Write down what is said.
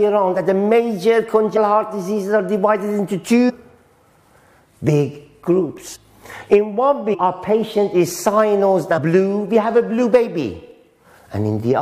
on that the major congenital heart diseases are divided into two big groups. In one big our patient is cyanosed blue. We have a blue baby. And in the